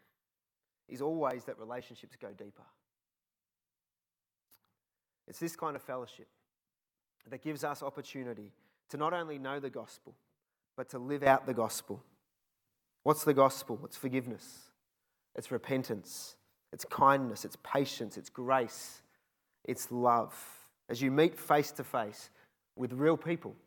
is always that relationships go deeper. It's this kind of fellowship that gives us opportunity to not only know the gospel, but to live out the gospel. What's the gospel? It's forgiveness, it's repentance, it's kindness, it's patience, it's grace, it's love. As you meet face to face with real people,